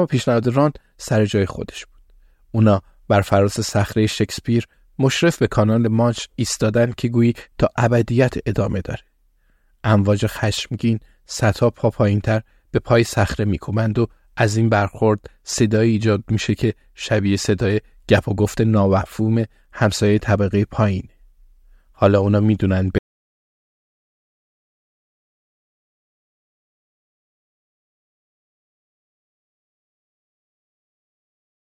پیشنهاد ران سر جای خودش بود. اونا بر فراز صخره شکسپیر مشرف به کانال مانچ ایستادن که گویی تا ابدیت ادامه داره. امواج خشمگین ستا پا پایینتر به پای صخره میکوبند و از این برخورد صدایی ایجاد میشه که شبیه صدای گپ و گفت نامفهوم همسایه طبقه پایین حالا اونا میدونن